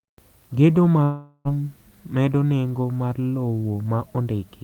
Gedo mag medo nengo mar lowo ma ondiki